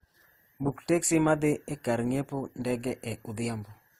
Buk teksi ma dhi e kar ng�iepo ndege e odhiambo